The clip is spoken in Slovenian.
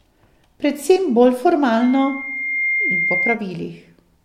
Predvsem bolj formalno in po pravilih.